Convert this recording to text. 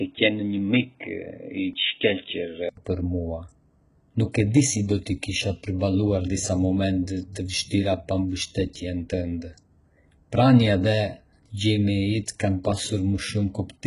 Ke qenë një mik i shkëlqyer për mua... nuk e di si do t’i kisha përballuar disa momente të vështira pa mbështetjen tënde. Prania dhe dëgjimi yt kanë pasur më shumë kuptim